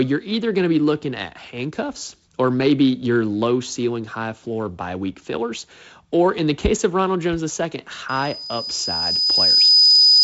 you're either going to be looking at handcuffs or maybe your low ceiling, high floor bye week fillers, or in the case of Ronald Jones II, high upside players.